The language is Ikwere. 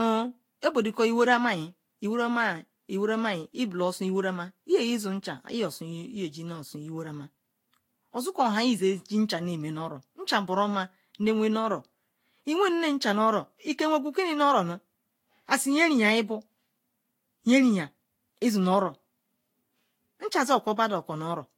or iworenma yi iya ji chan ozi han izen ji chan namen nchan broma iwenne oro iwen nchan nu oro iwengul kini nu oro nu assi yerinyin ibunchan sul kol bodon nu oro